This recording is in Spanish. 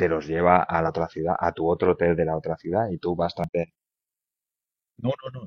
te los lleva a otra ciudad, a tu otro hotel de la otra ciudad, y tú vas tranquilamente. No, no, no,